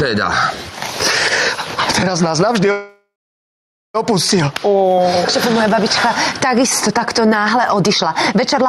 Teda, teraz nás navždy opustil. Oh. šefe, moja babička takisto takto náhle odišla. Večer